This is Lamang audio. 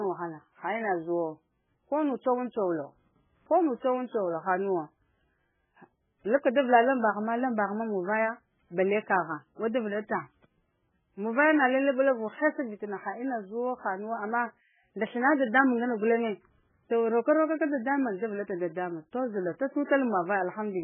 wahala ha ina zə wo, ko nu cowəŋ cowlo, ko nu cuwuŋ-cowal ha nu wo, labka da vəla lambagh ma lambagh ma muŋ vaya balle kagha, we da vəla ɗata mun vaye na laleɓeh vuk hesa bit na ha ma zə wo ha nu wo amma nda sləna dadamuŋ ŋgana galeŋe. To roku rəka ka dadamaŋ da vəla ɗata dadamuŋ toz lo ta tsutal na mu va vaya, alhamdulillahi.